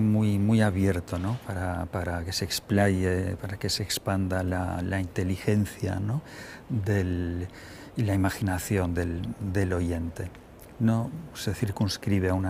muy, muy abierto ¿no? para, que se explaye, para que se expanda la, inteligencia y la imaginación del oyente. No se circunscribe a unas